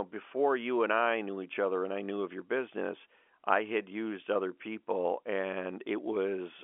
before you and i knew each other and i knew of your business I had used other people, and it was